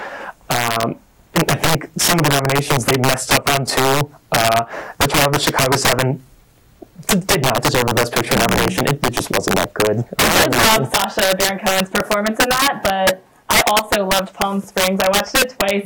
Um, I think some of the nominations they messed up on too. Uh, the Trial of the Chicago Seven did not deserve a Best Picture nomination. It, it just wasn't that good. I, I did love if... Sacha Baron Cohen's performance in that, but I also loved Palm Springs. I watched it twice